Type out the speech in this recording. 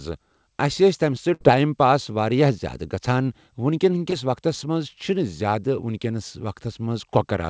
مزٕ اسہِ ٲسۍ تِم سۭتۍ ٹایِم پاس واریاہ زیادٕ گژھان ؤنکیٚن کِس وقتس منٛز چھنہٕ زیادٕ کینٛہہ ؤنکیٚن کہِ وقتس منٛز کۄکر